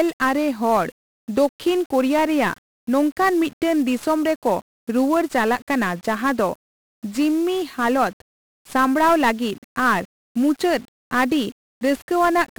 ᱟᱨᱮ ᱦᱚᱲ ᱫᱚᱠᱠᱷᱤᱱ ᱠᱳᱨᱤᱭᱟ ᱨᱮᱭᱟᱜ ᱱᱚᱝᱠᱟᱱ ᱢᱤᱫᱴᱟᱝ ᱫᱤᱥᱚᱢ ᱨᱮᱠᱚ ᱨᱩᱣᱟᱹᱲ ᱪᱟᱞᱟᱜ ᱠᱟᱱᱟ ᱡᱟᱦᱟᱸ ᱫᱚ ᱡᱤᱢᱢᱤ ᱦᱟᱞᱚᱛ ᱥᱟᱸᱵᱽᱲᱟᱣ ᱞᱟᱹᱜᱤᱫ ᱟᱨ ᱢᱩᱪᱟᱹᱫ ᱟᱹᱰᱤ ᱨᱟᱹᱥᱠᱟᱣᱟᱱᱟᱜ